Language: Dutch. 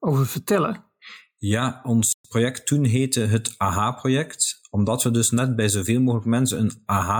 over vertellen? Ja, ons project toen heette het AHA-project, omdat we dus net bij zoveel mogelijk mensen een